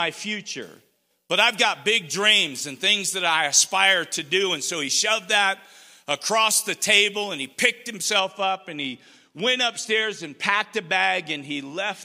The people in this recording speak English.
my future. But I've got big dreams and things that I aspire to do. And so he shoved that across the table and he picked himself up and he went upstairs and packed a bag and he left